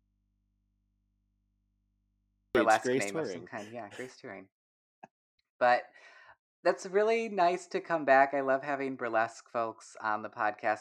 Grace touring. Kind. Yeah, Grace touring. But that's really nice to come back. I love having burlesque folks on the podcast.